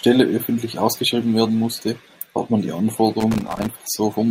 Stelle öffentlich ausgeschrieben werden musste, hat man die Anforderungen einfach so